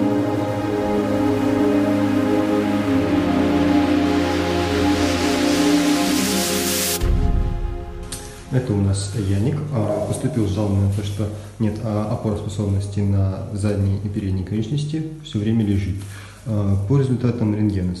Это у нас Яник. А, поступил жалоба на то, что нет а, способности на задней и передней конечности, все время лежит. А, по результатам рентгеновских